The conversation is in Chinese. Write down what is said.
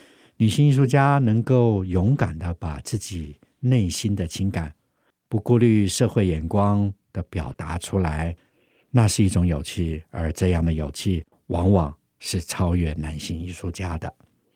女性艺术家能够勇敢的把自己内心的情感，不顾虑社会眼光的表达出来，那是一种勇气，而这样的勇气往往是超越男性艺术家的。